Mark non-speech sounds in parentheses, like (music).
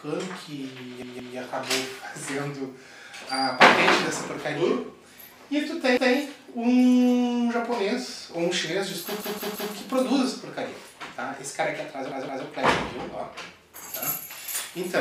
que acabou (laughs) fazendo a patente dessa porcaria, e tu tem um japonês, ou um chinês, desculpa, que produz essa porcaria. Tá? Esse cara aqui atrás é o Cleber, viu? Ó, tá? Então,